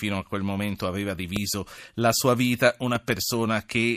fino a quel momento aveva diviso la sua vita, una persona che